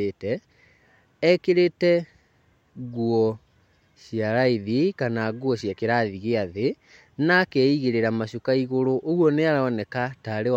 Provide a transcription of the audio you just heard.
ekĩrĩte, ekĩrĩte nguo cia raithi kana nguo cia kĩrathi gĩa thĩ na akeigĩrĩra macuka igũrũ, ũguo nĩ aroneka ta arĩ